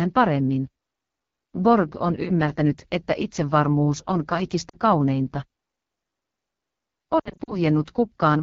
paremmin. Borg on ymmärtänyt, että itsevarmuus on kaikista kauneinta. Olen puhjennut kukkaan